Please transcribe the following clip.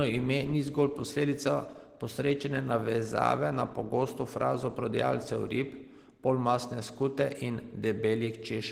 ime ni zgolj posledica posrečene navezave na pogosto frazo prodajalcev rib, polmastne skute in debelih češenj.